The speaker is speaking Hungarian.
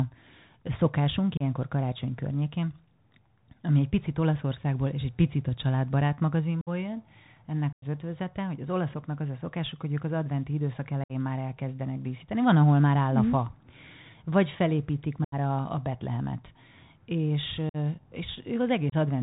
szokásunk ilyenkor karácsony környékén, ami egy picit Olaszországból és egy picit a Családbarát magazinból jön, ennek ötvözete, hogy az olaszoknak az a szokásuk, hogy ők az adventi időszak elején már elkezdenek díszíteni. Van, ahol már áll a mhm. fa. Vagy felépítik már a, a Betlehemet és, és ők az egész adventi